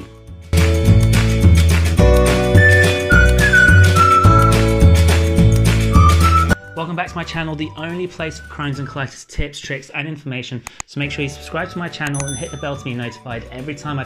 back to my channel, the only place for Crohn's and colitis tips, tricks and information, so make sure you subscribe to my channel and hit the bell to be notified every time I